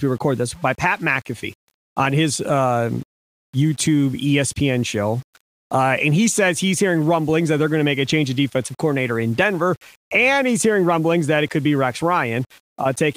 we record this, by Pat McAfee on his uh, YouTube ESPN show. Uh, and he says he's hearing rumblings that they're going to make a change of defensive coordinator in Denver. And he's hearing rumblings that it could be Rex Ryan uh, taking